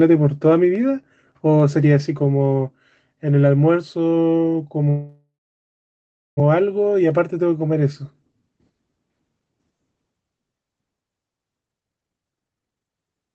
por toda mi vida? ¿O sería así como en el almuerzo, como algo y aparte tengo que comer eso?